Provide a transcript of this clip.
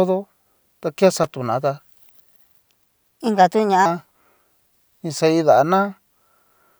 yo'do ta ke xatunata, inga tu ña ni xa kidana